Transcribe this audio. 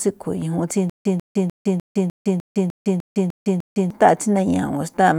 tsúꞌkhue̱n, ñajuun tsí xtáa máꞌ tsí na̱ña̱wo̱o̱n, xtáa